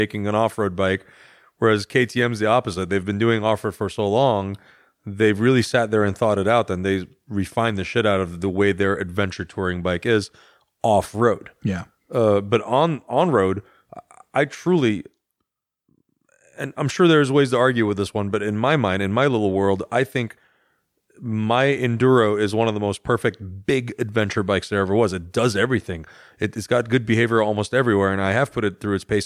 making an off-road bike, whereas KTM's the opposite. They've been doing off-road for so long, they've really sat there and thought it out, and they refined the shit out of the way their adventure touring bike is off road. Yeah. Uh, but on on road, I truly, and I'm sure there's ways to argue with this one, but in my mind, in my little world, I think my enduro is one of the most perfect big adventure bikes there ever was it does everything it, has got good behavior almost everywhere and i have put it through its paces